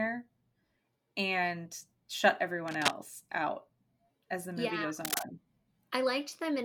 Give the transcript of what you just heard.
and shut everyone else out as the movie yeah. goes on. I liked the